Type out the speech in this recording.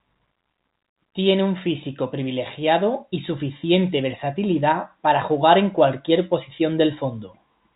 Tiene un físico privilegiado y suficiente versatilidad para jugar en cualquier posición del fondo.